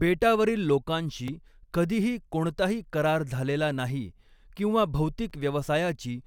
बेटावरील लोकांशी कधीही कोणताही करार झालेला नाही किंवा भौतिक व्यवसायाची